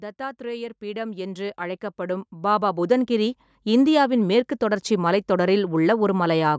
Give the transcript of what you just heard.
தத்தாத்ரேயர் பீடம் என்றும் அழைக்கப்படும் பாபா புதன் கிரி இந்தியாவின் மேற்குத் தொடர்ச்சி மலைத்தொடரில் உள்ள ஒரு மலையாகும்.